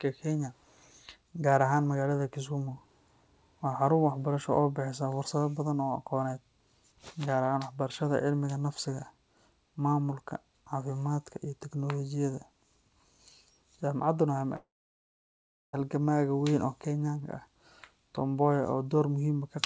Kenya, gaar ahaan magaalada Kisumu. Waa xarun waxbarasho oo bixisa fursado badan oo aqooneed, gaar ahaan barashada cilmiga bulshada, maamulka, caafimaadka, iyo teknoolojiyadda. Jaamacaddan waxay halgamaa weyn oo Kenyan ah, Tom Mboya, oo door muhiim ah ka